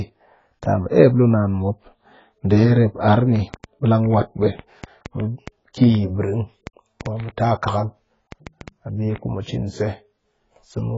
mu ta mu eyep luu naan mɨ mop nde rep arr ni bɨlang wat ɓe mu kɨ yi brin wa mu ta khakam a mbi ku mu cin se